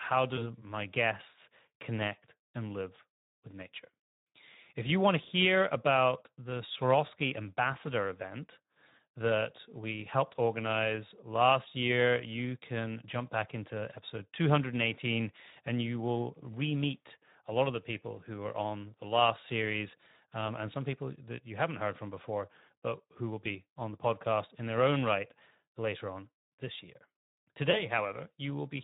how do my guests connect and live with nature? If you want to hear about the Swarovski Ambassador event that we helped organize last year, you can jump back into episode 218 and you will re meet a lot of the people who were on the last series um, and some people that you haven't heard from before, but who will be on the podcast in their own right later on this year. Today, however, you will be